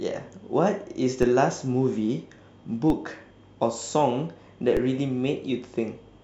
ya what is the last movie book or song that really made you think